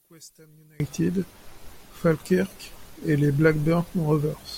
West Ham United, Falkirk, et les Blackburn Rovers.